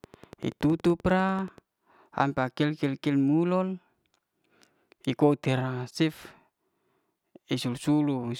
i tutup ra am'bakil kil- kil molol i kol- tera cef. is'sul- sulu, is